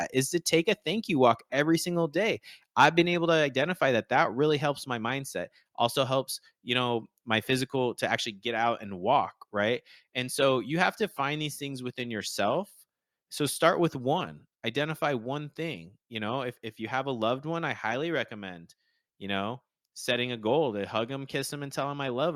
is to take a thank you walk every single day. I've been able to identify that that really helps my mindset. Also helps, you know, my physical to actually get out and walk, right? And so you have to find these things within yourself. So start with one. Identify one thing, you know, if if you have a loved one, I highly recommend you know, setting a goal to hug him, kiss him, and tell him I love